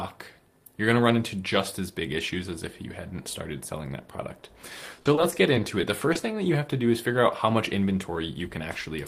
you're gonna run into just as big issues as if you hadn't started selling that product. So let's get into it. The first thing that you have to do is figure out how much inventory you can actually